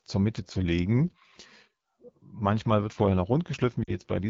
zur Mitte zu legen. Manchmal wird vorher noch rund geschliffen, wie jetzt bei